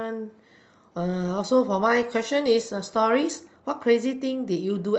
one uh also for my question is a story what crazy thing did you do